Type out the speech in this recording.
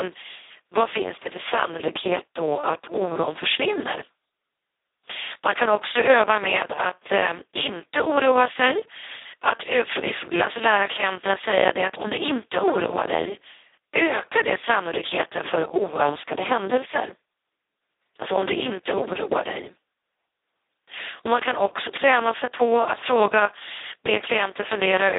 vad finns det för sannolikhet då att oron försvinner? Man kan också öva med att eh, inte oroa sig. Att eh, alltså lära klienten säga det att om du inte oroar dig ökar det sannolikheten för oönskade händelser. Alltså om du inte oroar dig. Och man kan också träna sig på att fråga, be klienter fundera